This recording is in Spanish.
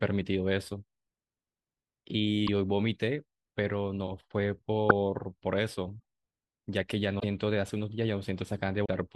permitido eso. Y hoy vomité, pero no fue por, por eso, ya que ya no siento, de hace unos días ya no siento esa ganas de vomitar